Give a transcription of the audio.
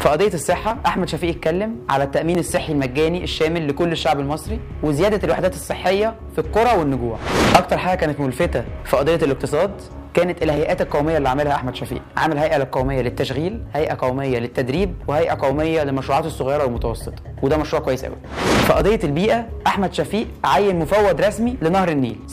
في قضيه الصحه احمد شفيق اتكلم على التامين الصحي المجاني الشامل لكل الشعب المصري وزياده الوحدات الصحيه في القرى والنجوع اكتر حاجه كانت ملفته في قضيه الاقتصاد كانت الهيئات القوميه اللي عاملها احمد شفيق عامل هيئه قوميه للتشغيل هيئه قوميه للتدريب وهيئه قوميه للمشروعات الصغيره والمتوسطه وده مشروع كويس قوي في قضيه البيئه احمد شفيق عين مفوض رسمي لنهر النيل